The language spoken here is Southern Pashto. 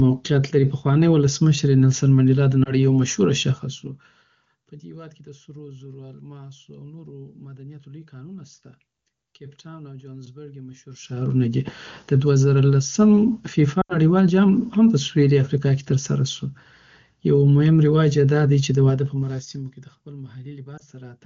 موقعیت لری پخوانی ولسمشریی نیلسن منډیلا د نړی یو مشهور شخص وو په دې هیواد کی د سرو زرو، الماسو او نورو معدنیاتو لوی کانونه سته کیپ ټاون او جوهانسبرګ مشهوره ښارونه دی. د دوه زره او لس فیفا نړیوال جام هم په سویلی افرقا کی ترسه سو یومهم رواج یی دا دی چی د واده په مراسموکی د خپل محلی لباس سره